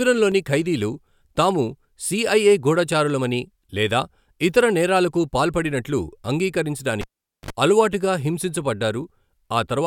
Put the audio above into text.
శిబిరంలోని ఖైదీలు, తాము సిఐఏ గూఢచారులమని లేదా ఇతర నేరాలకు పాల్పడినట్లు అంగీకరించడానికి, అలవాటుగా హింసించబడ్డారు, ఆ తర్వాత